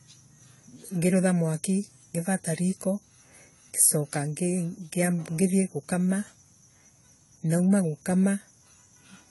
Ngirutha mwaki ngivata riko. Ngicoka ngithie gukama nauma gukana